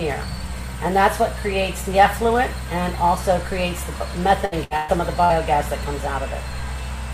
here. And that's what creates the effluent and also creates the methane gas, some of the biogas that comes out of it.